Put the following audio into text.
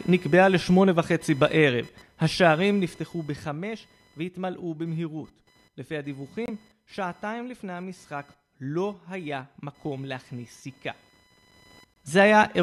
נקבעה לשמונה וחצי בערב, השערים נפתחו בחמש והתמלאו במהירות. לפי הדיווחים, שעתיים לפני המשחק לא היה מקום להכניס סיכה. זה היה